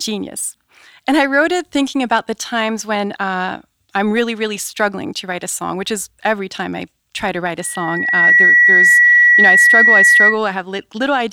genius. And I wrote it thinking about the times when uh, I'm really, really struggling to write a song, which is every time I try to write a song. Uh, there, there's, you know, I struggle, I struggle. I have li little